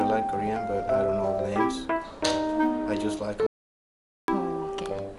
like Korean, but I don't know the names. I just like them. Mm-hmm, okay.